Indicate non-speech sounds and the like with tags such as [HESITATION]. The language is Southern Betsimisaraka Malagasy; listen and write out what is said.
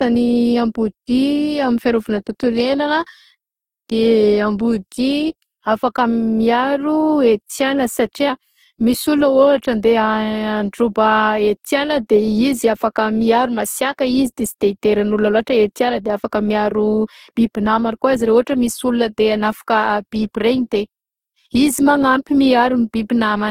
asan'ny amboadia amy fiarovana ny tontolo iaignana de [HESITATION] amboadia afaka miaro etiala satria misy olona ôhatra andeha [HESITATION] an-droba etiala de izy afaka miaro masiàka izy de sy de ediran olona etiala de afaka miaro biby namany koa izy raha ôhatra hoe misy olona andeha anafika biby regny de izy magnampy miaro ny biby namany.